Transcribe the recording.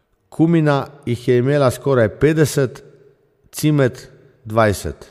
Kumina jih je imela skoraj petdeset, Cimet dvajset.